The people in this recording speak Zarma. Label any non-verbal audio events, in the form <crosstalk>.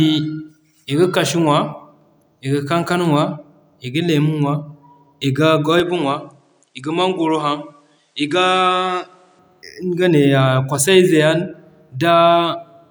di, i ga Cashew ŋwa, i ga kankana ŋwa, i ga leemu ŋwa, i ga guava ŋwa, i ga mangoro haŋ i ga <hesitation> nga neeya kosay ze yaŋ da